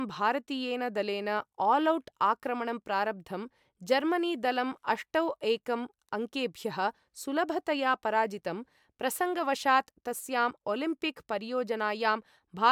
भारतीयेन दलेन आलौट् आक्रमणं प्रारब्धम्, जर्मनी दलं अष्टौ एकं अङ्केभ्यः सुलभतया पराजितं, प्रसङ्गवशात् तस्याम् ओलिम्पिक् परियोजनायां